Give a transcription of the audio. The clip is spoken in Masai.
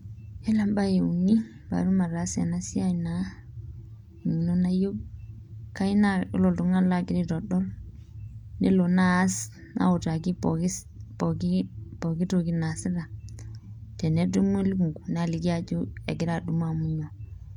.yiolo embae euni pee atum ataasa ena siai naa engeno nayieu ,kayieu naa ore oltungani lagira aitodol nelo naa aas, nautaki pooki toki naasita ,tenedumu elukunku naliki ajo egira adumu amu kainyoo